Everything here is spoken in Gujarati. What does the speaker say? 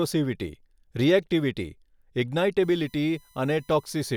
કોરોસીવીટી રિએક્ટિવિટી ઇગ્નાઇટેબીલીટી અને ટોક્સિસિટી.